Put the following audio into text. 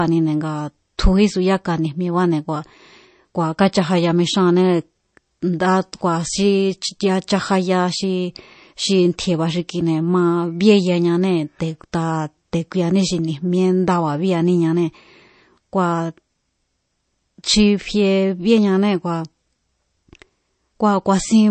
kjúáa̱nine̱ ngaa̱ tjujísu yáka ni̱jmiebane̱ kua̱, kua̱ kachajaya mixúannée̱ ndá ku̱a̱ xi ya̱ chajaya xi xi ntji̱e̱ba̱ xi kine̱ ma bíéyañanée̱ te̱a̱ te̱ kuianí xi ni̱jmíé ndába̱ bíéaníanée̱ kua̱ xi fie bíéñanée̱ kua̱ kua̱ ku̱a̱sinmájcha